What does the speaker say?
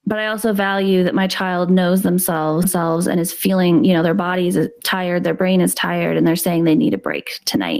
but I also value that my child knows themselves themselves and is feeling, you know, their body's tired, their brain is tired, and they're saying they need a break tonight.